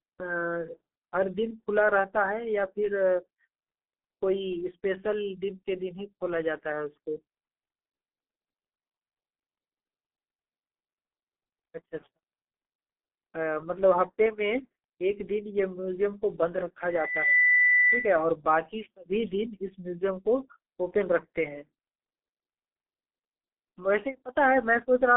अ, हर दिन खुला रहता है या फिर अ, कोई स्पेशल दिन के दिन ही खोला जाता है उसको अच्छा अच्छा अ, मतलब हफ्ते में एक दिन ये म्यूजियम को बंद रखा जाता है ठीक है और बाकी सभी दिन इस म्यूजियम को ओपन रखते हैं वैसे पता है मैं सोच रहा